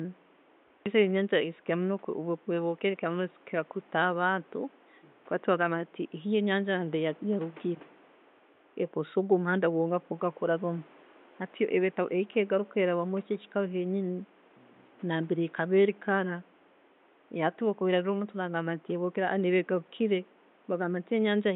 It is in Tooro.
Ezo enyanja ezikira muno kweboogera muno zikira kwiita abantu hakuba abantu bagambi nti iyo enyanja mbere yarugire, esobola omuhanda ogu kwongera kurabamu, hati ehi- ehika egaruka eraba mwekyo ekiikaro henyini, nambere ekaba eri kala, hati obwekuba egarukire omuntu bagamba nti eboogere baitu eba egarukire, bagamba ntiyo enyanja